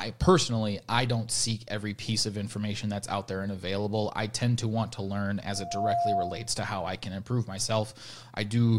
personally I don't seek every piece of information that's out there and available. I tend to want to learn as it directly relates to how I can improve myself. I do